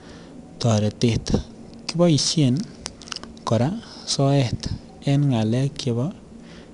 toretet kiboisien kora soet en ngalek chebo